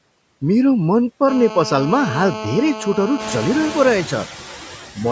मेरो मनपर्ने पसलमा हाल धेरै छुटहरू चलिरहेको रहेछ। म